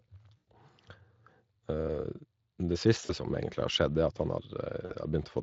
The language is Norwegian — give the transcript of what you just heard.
Det siste som egentlig har skjedd er at han har har begynt å få